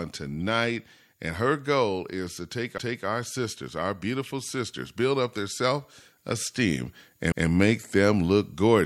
on tonight. And her goal is to take our sisters, our beautiful sisters, build up their self esteem and make them look gorgeous.